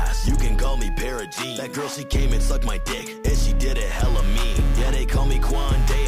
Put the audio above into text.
ass. You can call me Para Jean. That girl, she came and sucked my dick, and she did it hella mean.